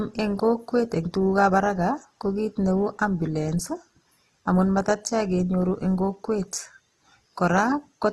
eng' kokwet eng' tukukab haraka ko kiit neu ambulance amun matatya kenyoru eng' kokwet kora ko